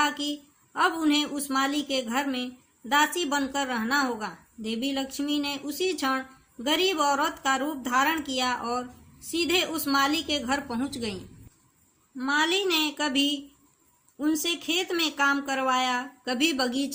कि अब उन्हें उस माली के घर में दासी बनकर रहना होगा देवी लक्ष्मी ने उसी क्षण गरीब औरत का रूप धारण किया और सीधे उस माली के घर पहुंच गईं माली ने कभी उनसे खेत में काम करवाया कभी बगीचे